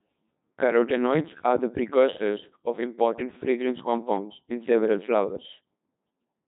Carotenoids are the precursors of important fragrance compounds in several flowers.